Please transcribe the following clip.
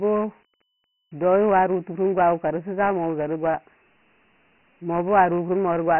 bo̱o̱. Do̱wi wa rutə run gwak urk rə zii za mo uza re gwa'i. Mo̱o̱ bo̱o̱ a ruk run mon dei gwa'í